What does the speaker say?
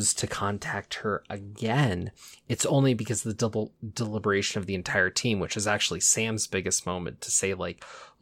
to contact her again, it's only because the double deliberation of the entire team, which is actually Sam's biggest moment to say, like,